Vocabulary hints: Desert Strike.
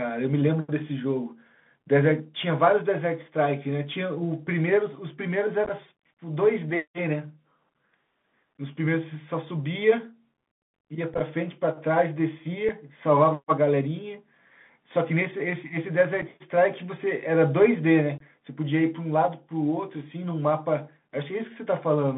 cara. Eu me lembro desse jogo. Desert- Tinha vários Desert Strike, né? Tinha o primeiros, os primeiros eram tipo, 2D, né? Os primeiros você só subia, ia pra frente, pra trás, descia, salvava a galerinha. Só que nesse esse, esse Desert Strike você era 2D, né? Você podia ir pra um lado, pro outro, assim, num mapa. Acho que é isso que você tá falando,